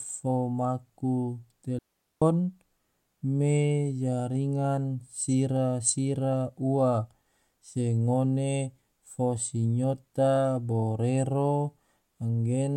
fo maku telepon me jarinan sira-sira ua, se ngone fo sinyota borero anggena